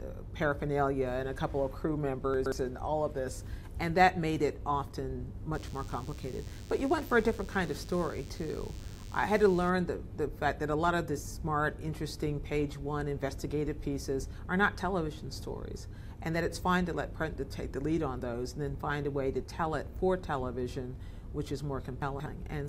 uh, paraphernalia and a couple of crew members and all of this. And that made it often much more complicated. But you went for a different kind of story, too. I had to learn the, the fact that a lot of the smart, interesting page one investigative pieces are not television stories, and that it's fine to let print to take the lead on those and then find a way to tell it for television, which is more compelling. And